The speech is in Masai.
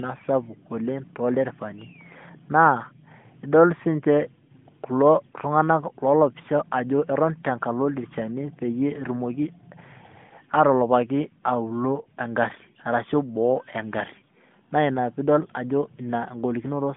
sapuk ina tolderefani ,naa idol siininche kulo tung'anak olopisho ajo keton tenkalo ildirishani peyie etumoki atilipaki auluo eng'ari orashu boo eng'ari naa ina peyie idol ajo ina eng'olikinoto